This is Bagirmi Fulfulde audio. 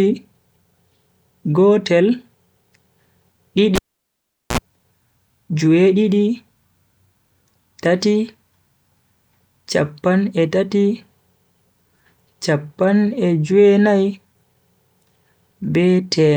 gotel, di-di, ju'e di-di, tati, chappan e tati, chappan e ju'e nai be